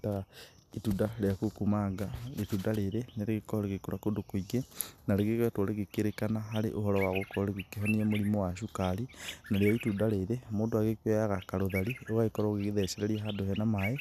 itunda rĩa kukumanga . Itunda rĩrĩ nĩ rĩgĩkoragwo rĩgĩkũra kũndũ kũingĩ, na nĩrĩkoretwo rĩkĩrĩkana harĩ ũhoro wa gũkorwo rĩkĩhonia mũrimũ wa cukari. Narĩo itunda rĩrĩ mũndũ akĩoyaga karũthari, ũgagĩkorwo ũgĩgĩthecereria handũ hene maaĩ